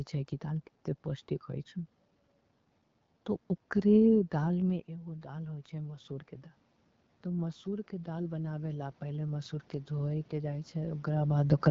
की डाल किते पॉष्टिक होईच्छाए तो उकरी। डाल में एहो डाल होईच्छाए मसूर के डाल तो मसूर के डाल बनावेला। पहले मसूर के द्धोय के जाएच्छाए उकरा बाद उकरा